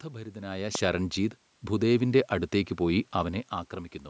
ക്രോധഭരിതനായ ശരൺജീത് ഭുദേവിന്റെ അടുത്തേക്ക് പോയി അവനെ ആക്രമിക്കുന്നു.